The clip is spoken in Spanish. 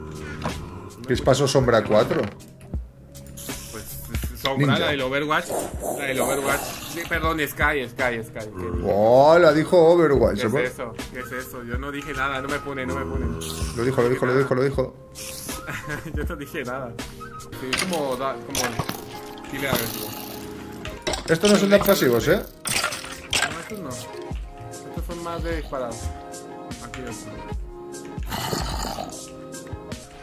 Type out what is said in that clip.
¿Qué es paso sombra 4? la del Overwatch. La del Overwatch. perdón, Sky, Sky, Sky. Oh, la dijo Overwatch. ¿Qué es eso? ¿Qué es eso? Yo no dije nada, no me pone, no me pone. Lo dijo, lo dijo, lo dijo, lo dijo. Yo no dije nada. Sí, como. Da, como dile a ver, Estos no son de pasivos, ¿eh? No, estos no. Estos son más de disparados. Aquí